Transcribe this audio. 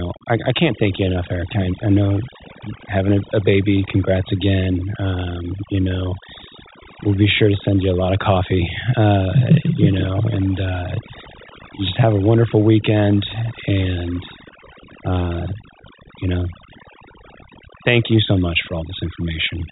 know, I, I, can't thank you enough, Eric. I, I know having a, a, baby, congrats again. Um, you know, we'll be sure to send you a lot of coffee, uh, you know, and uh, you just have a wonderful weekend. And, uh, you know, thank you so much for all this information.